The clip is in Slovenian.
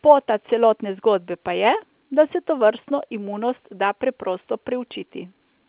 Lepota celotne zgodbe pa je, da se tovrstno imunost da preprosto priučiti.